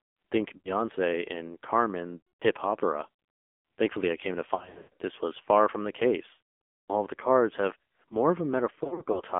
Think Beyonce in Carmen Hip Hopera. Thankfully, I came to find that this was far from the case, all of the cards have more of a metaphorical tie